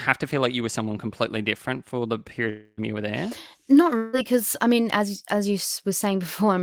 have to feel like you were someone completely different for the period you were there? Not really, because I mean, as as you were saying before, I'm